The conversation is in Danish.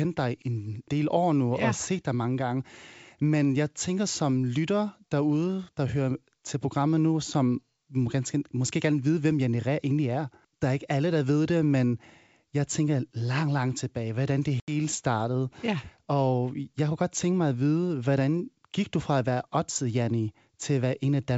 kendt dig en del år nu ja. og set dig mange gange. Men jeg tænker som lytter derude, der hører til programmet nu, som måske, måske gerne vide, hvem Janni Ræ egentlig er. Der er ikke alle, der ved det, men jeg tænker langt, langt tilbage, hvordan det hele startede. Ja. Og jeg kunne godt tænke mig at vide, hvordan gik du fra at være oddset, Janni, til at være en af